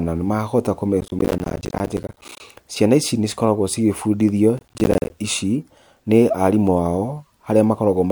kana nĩ marahota kũmĩtũmĩra na njĩra njega. Ciana ici nĩ cikoragwo cigĩbundithio njĩra ici nĩ arimũ ao arĩa makoragwo